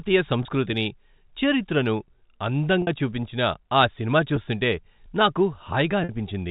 సంస్కృతిని, చరిత్రను అందంగా చూపించిన ఆ సినిమా చూస్తుంటే నాకు హాయిగా అనిపించింది.